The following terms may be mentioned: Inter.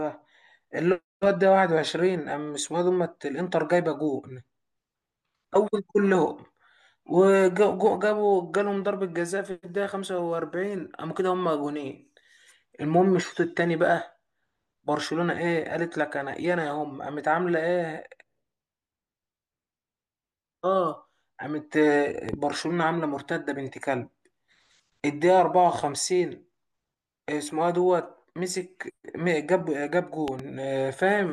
بقى الواد ده 21 قام اسمه إيه دومت الانتر جايبه جون اول كلهم وجابوا جالهم ضربه جزاء في الدقيقه 45 قام كده هم جونين المهم الشوط التاني بقى برشلونه ايه قالت لك انا يا انا يا هم قامت عامله ايه اه قامت آه، برشلونه عامله مرتده بنت كلب الدقيقه 54 اسمه إيه دوت مسك م- جاب جاب جون آه، فاهم